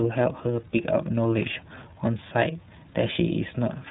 help her pick up knowledge on sites that she is not